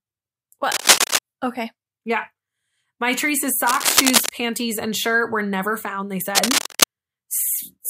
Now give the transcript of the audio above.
What? Okay. Yeah. Mitrice's socks, shoes, panties, and shirt were never found, they said. S-